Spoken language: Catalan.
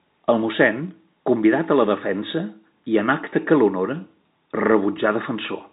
El mossén, convidat a la defensa, i en acte que l'honora, rebutjà defensor.